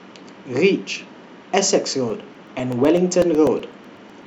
REACH Essex Road and Wellington Road